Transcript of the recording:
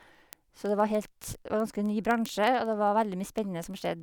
Så det var helt det var ganske ny bransje, og det var veldig mye spennende som skjedde.